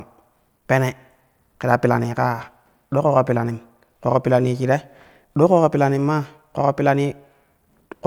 pene ke ta pila ka ya a do koƙo pilanim, ƙoƙo pilanil shire a do ƙoƙo pilanim maa ƙoƙo pila